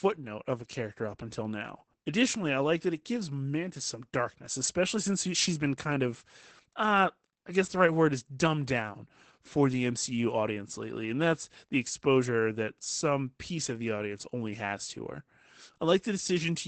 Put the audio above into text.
footnote of a character up until now. Additionally, I like that it gives Mantis some darkness, especially since she's been kind of, uh, I guess the right word is dumbed down for the MCU audience lately, and that's the exposure that some piece of the audience only has to her. I like the decision to